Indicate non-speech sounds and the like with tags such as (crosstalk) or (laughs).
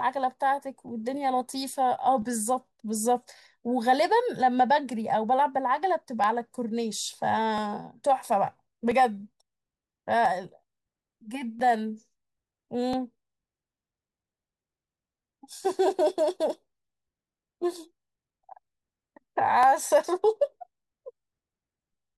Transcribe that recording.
العجلة بتاعتك والدنيا لطيفة اه بالظبط بالظبط وغالبا لما بجري أو بلعب بالعجلة بتبقى على الكورنيش فتحفة بقى بجد ف- جدا مم. (laughs) عسل (laughs)